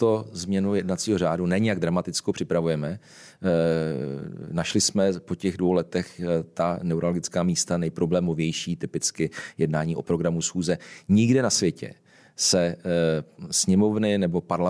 změnu jednacího řádu není jak dramatickou připravujeme. Eh, našli jsme po těch dvou letech ta neurologická místa nejproblémovější, typicky jednání o programu schůze. Nikde na světě se sněmovny nebo